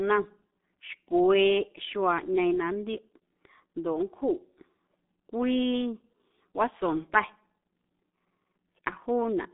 xcweeꞌ xuaaꞌñeeⁿ na nntioꞌ ndoꞌ nncjuꞌ cwii waso nda̱ tsꞌom juunaꞌ